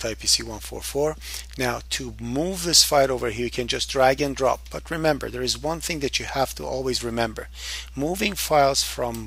IPC144. Now, to move this file over here, you can just drag and drop. But remember, there is one thing that you have to always remember. Moving files from